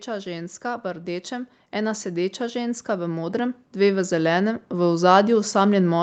ženska v rdečem, ena sedeča ženska v modrem, dve v zelenem, v ozadju osamljen